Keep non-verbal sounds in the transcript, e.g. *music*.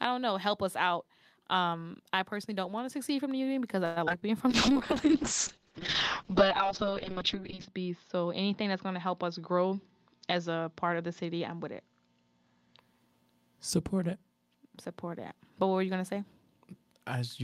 I don't know help us out. Um, I personally don't want to succeed from the Union because I like being from *laughs* New Orleans, mm-hmm. but also am a true East beast. So anything that's going to help us grow as a part of the city, I'm with it. Support it. Support it. But what were you going to say? As you